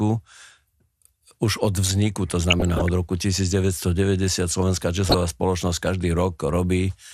už od vzniku, to znamená od roku 1990 Slovenská časová spoločnosť každý rok robí